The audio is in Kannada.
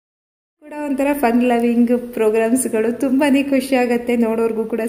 ಇವೆಲ್ಲ ಕೂಡ ಒಂಥರ ಫನ್ ಲವಿಂಗ್ ಪ್ರೋಗ್ರಾಮ್ಸ್ಗಳು ತುಂಬಾ ಖುಷಿಯಾಗತ್ತೆ ನೋಡೋರ್ಗೂ ಕೂಡ